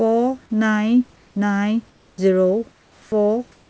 four nine nine Zero four